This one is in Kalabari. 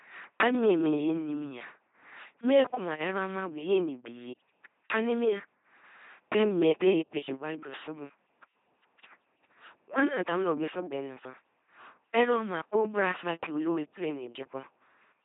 ai mie mie ye nimi ya, mie kuma eremmabo ye ne ibi-e a nimiya te miete igbiki war bio sobo, wana tamuno be so bem minso erebe o brasua ke oyi-be pri na ibibo,